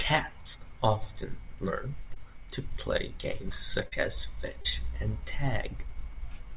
cats often learn to play games such as 'fetch' and 'tag'.